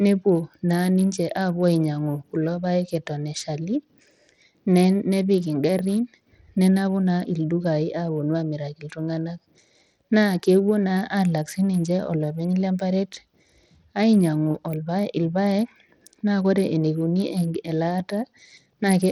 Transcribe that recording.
nepuo naa ninche ainyang'u kulo paek Eton eshali, nepik ing'arin, nenapu naa ildukain apuonu aamiraki iltung'ana, naa kewuo naa alak sii ninye olopeny le emparet ainyang'u ilpaek, naa ore eneikuni elaata naake